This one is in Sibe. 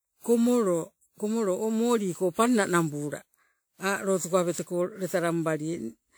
Komolo o moli ko panna nambula aa lotu aweteko leta lambalie,